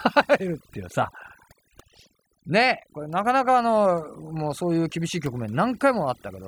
ら入るっていうさねこれなかなかあのもうそういう厳しい局面何回もあったけど